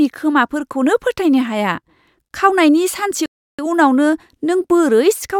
खोमाफोरखौनो फोथायनो हाया। खावनायनि सानसे उनावनो नों बोरै